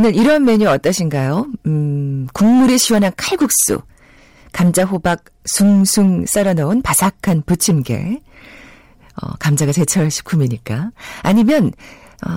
오늘 이런 메뉴 어떠신가요? 음, 국물이 시원한 칼국수, 감자 호박 숭숭 썰어 놓은 바삭한 부침개, 어, 감자가 제철 식품이니까. 아니면